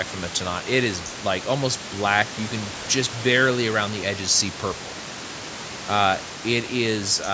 from a Tannat. It is like almost black. You can just barely around the edges see purple. Uh, it is uh,